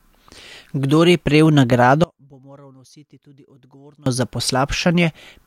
Kdor je prejel nagrado, za poslabšanje,